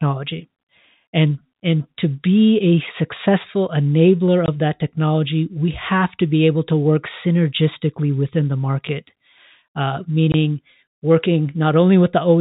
technology, and and to be a successful enabler of that technology, we have to be able to work synergistically within the market uh, meaning working not only with the